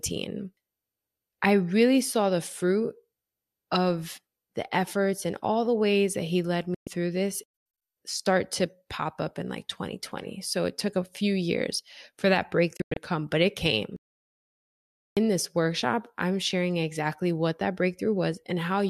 I really saw the fruit of the efforts and all the ways that he led me through this start to pop up in like 2020. So it took a few years for that breakthrough to come, but it came. in this workshop, I'm sharing exactly what that breakthrough was and how